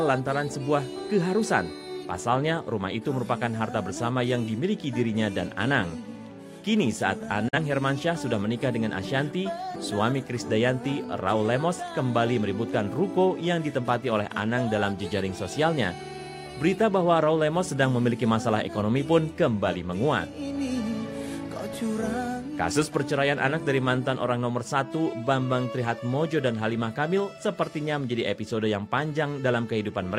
lantaran sebuah keharusan. Pasalnya, rumah itu merupakan harta bersama yang dimiliki dirinya dan Anang. Kini saat Anang Hermansyah sudah menikah dengan Ashanti, suami Krisdayanti, Raul Lemos kembali meributkan ruko yang ditempati oleh Anang dalam jejaring sosialnya. Berita bahwa Raul Lemos sedang memiliki masalah ekonomi pun kembali menguat. Kasus perceraian anak dari mantan orang nomor satu Bambang Trihatmojo dan Halimah Kamil sepertinya menjadi episode yang panjang dalam kehidupan